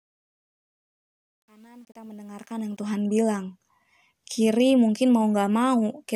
mendengarkan. Kanan kita mendengarkan yang Tuhan bilang, kiri mungkin mau gak mau